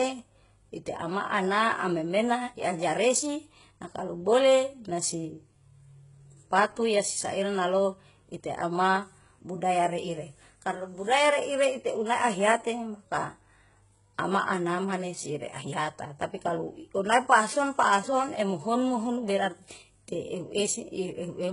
ite ama ana amemena yajaresi nakalu boleh nasi patu yasi saire nalo ite ama budaya reire, kalu budaya reire ite unai ahiyate muka ama ana manesir iahayata. Tapi kalu unai pahson-pahson emuhun muhun berarti euw esi euhu ema